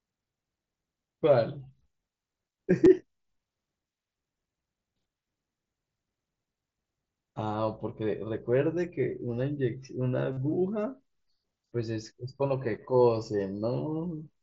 ¿Cuál? Ah, porque recuerde que una inyec- una aguja, pues es, es con lo que cosen, ¿no?